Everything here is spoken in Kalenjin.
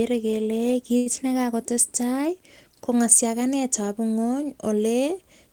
kele kiit ne kekakotestai ko ng'asiganetab ng'uny ole